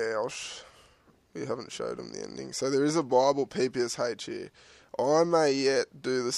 yeah. we haven't showed them the ending. So there is a buyable PPSH here. I may yet do the